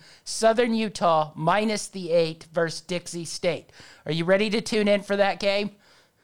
Southern Utah minus the eight versus Dixie State. Are you ready to tune in for that game?